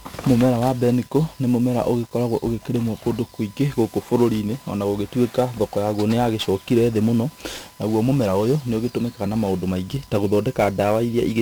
Mũmera wa mbeniko nĩ mũmera ũgĩkoragwo ũkĩrĩmwo kũndũ kũingĩ gũkũ bũrũri-inĩ, ona gũgĩtuĩka thoko yaguo nĩ ya gĩcokire thĩ mũno. Naguo mũmera ũyũ nĩ ũgĩtũmĩkaga na maũndũ maingi ta gũthondeka ndawa iria